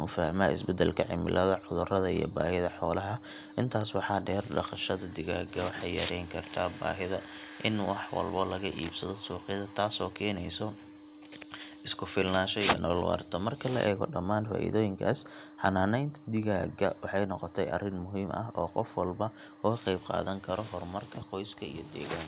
u fahmaa isbeddelka cimilada, cudurrada iyo baahida xoolaha. Intaas waxaa dheer, dhaqashada digaagga waxay yareyn kartaa baahida in wax walba laga iibsado suuqyada, taasoo keenaysa is ku filnaansho iyo nolol waarta. Marka la eego dhammaan faa’iidooyinkaas, xanaaneynta digaagga waxay noqotay arrin muhiim ah oo qof walba uga qayb qaadan karo horumarka qoyska iyo